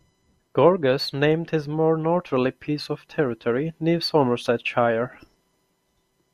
Gorges named his more northerly piece of territory New Somersetshire.